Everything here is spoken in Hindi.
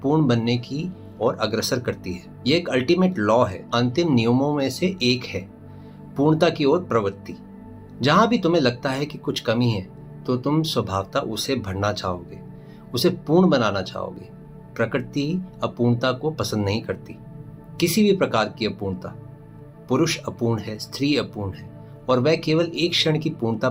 पूर्ण बनने की ओर अग्रसर करती है ये एक अल्टीमेट लॉ है अंतिम नियमों में से एक है पूर्णता की ओर प्रवृत्ति जहाँ भी तुम्हें लगता है कि कुछ कमी है तो तुम स्वभावता उसे भरना चाहोगे उसे पूर्ण बनाना चाहोगे प्रकृति अपूर्णता को पसंद नहीं करती किसी भी प्रकार की अपूर्णता पुरुष अपूर्ण है स्त्री अपूर्ण है और वह केवल एक क्षण की पूर्णता